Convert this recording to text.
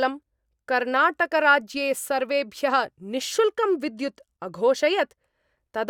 कर्णाटकराज्ये सर्वेभ्यः निःशुल्कं विद्युत् अघोषयत्